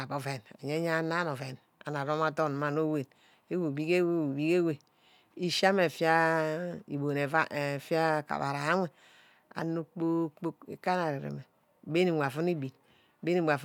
abe oven ah nor anam oven Anor aromˈadorn mme anor-gud. uwíbige uwibige Eshi ame afía ibon-avâi. efia aka bara ewe ano-kpor-kpork gare-areme íbîn ínen wor avín ibîn. avin